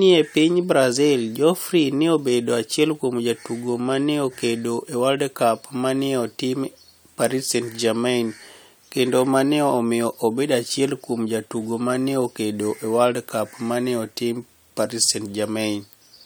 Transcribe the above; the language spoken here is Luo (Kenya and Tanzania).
e piniy Brazil, Geodfrey ni e obedo achiel kuom jotugo ma ni e okedo e World Cup ma ni e tim Paris St-Germaini, kenido mani e ni e omiyo obedo achiel kuom jotugo ma ni e okedo e World Cup ma ni e otim Paris St-Germaini.